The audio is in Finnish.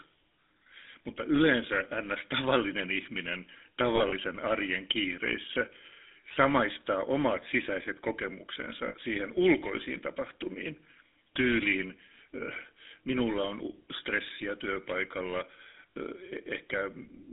mutta yleensä ns. tavallinen ihminen tavallisen arjen kiireissä samaistaa omat sisäiset kokemuksensa siihen ulkoisiin tapahtumiin, tyyliin minulla on stressiä työpaikalla, e-, ehkä